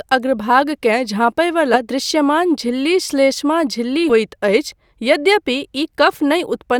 अग्रभागकेँ झँपय वला दृश्यमान झिल्ली श्लेष्मा झिल्ली होइत अछि यद्यपि ई कफ नहि उत्पन्न